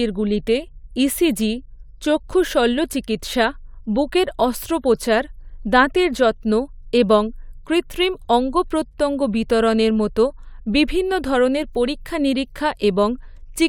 শিবিরগুলিতে ECG, চক্ষু শল্যচিকিৎসা, বুকের অস্ত্রোপচার, দাঁতের যত্ন এবং কৃত্রিম অঙ্গপ্রত্যঙ্গ বিতরণের মতো বিভিন্ন ধরনের পরীক্ষা নিরীক্ষা এবং